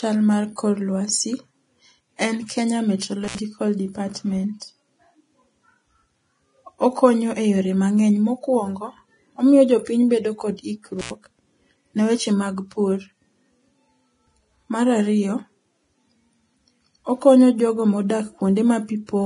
chal mar kor lwasi en Kenya Meoterological Department. Okonyo e yore mang'eny. Mokwongo, omiyo jopiny bedo kod ikruok ne weche mag pur. Mar ariyo, okonyo jogo modak kwonde ma pi